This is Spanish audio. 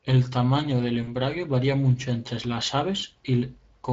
El tamaño del embrague varía mucho entre las aves y con